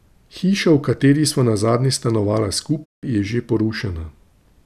Hiša, v kateri sva nazadnje stanovala skupaj, je že porušena.